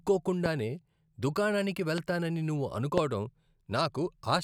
కనుక్కోకుండానే దుకాణానికి వెళ్తానని నువ్వు అనుకోవడం నాకు